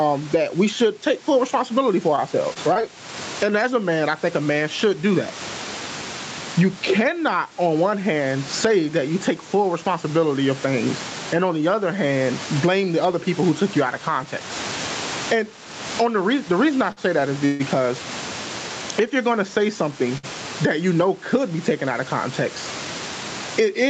um, that we should take full responsibility for ourselves, right? And as a man, I think a man should do that. You cannot, on one hand, say that you take full responsibility of things, and on the other hand, blame the other people who took you out of context. And on the reason, the reason I say that is because if you're going to say something that you know could be taken out of context, it